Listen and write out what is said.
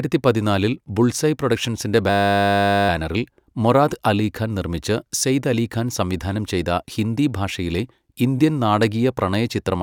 പതിനാലിൽ ബുൾസ്ഐ പ്രൊഡക്ഷൻസിൻ്റെ ബാനറിൽ മൊറാദ് അലി ഖാൻ നിർമ്മിച്ച് സെയ്ദ് അലി ഖാൻ സംവിധാനം ചെയ്ത ഹിന്ദി ഭാഷയിലെ ഇന്ത്യൻ നാടകീയപ്രണയചിത്രമാണ്